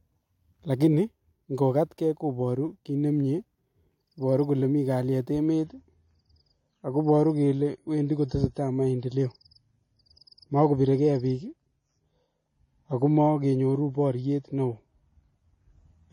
lakini ngokaten koboru kit nemnyee, iboru kole mi kalyet emet ii, ako iboru kole Wendi kotese tai maendeleo, ma kobire Kee bik ii ako make nyoru boryet neoo,